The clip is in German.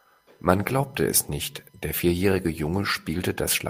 Man glaubte es nicht, der vierjährige Junge spielte das